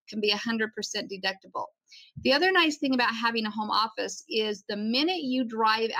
can be 100% deductible. The other nice thing about having a home office is the minute you drive